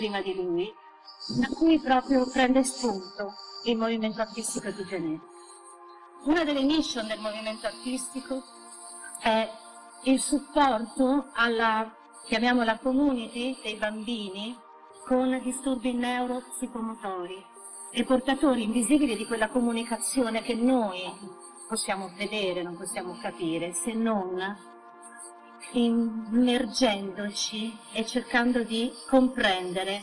prima di lui, da cui proprio prende spunto il movimento artistico di Geneva. Una delle mission del movimento artistico è il supporto alla, chiamiamola community, dei bambini con disturbi neuropsicomotori e portatori invisibili di quella comunicazione che noi possiamo vedere, non possiamo capire, se non immergendoci e cercando di comprendere